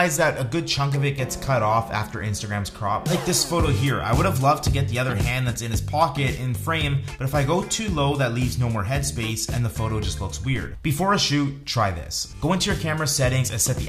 that a good chunk of it gets cut off after Instagram's crop? Like this photo here, I would have loved to get the other hand that's in his pocket in frame, but if I go too low, that leaves no more headspace and the photo just looks weird. Before a shoot, try this. Go into your camera settings and set the